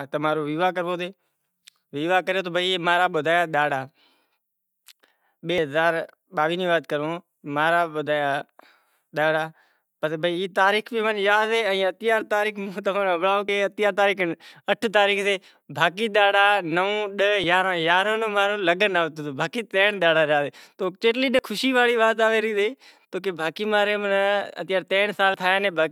بئے ترن سال تھیا فقیر آفیس